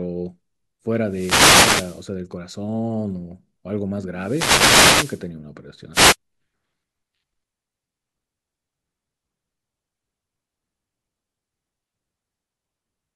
Pero fuera de, fuera, o sea, del corazón o, o algo más grave, no, no, nunca he tenido una operación así.